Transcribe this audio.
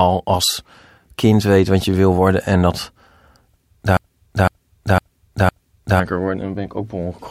al als kind weet wat je wil worden en dat daar stripmaker worden en ben ik ook per